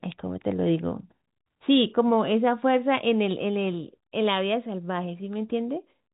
ay, ¿cómo te lo digo? Sí, como esa fuerza en el, en el, en la vida salvaje, ¿sí me entiendes?